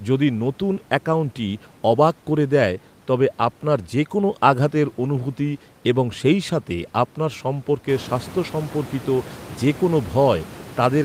যদি নতুন অ্যাকাউন্টটি অবাক করে দেয়, তবে আপনার যে কোনও আঘাতের অনুভূতি এবং সেইসাথে আপনার সম্পর্কের স্বাস্থ্য সম্পর্কিত যে কোনও ভয়, তাদের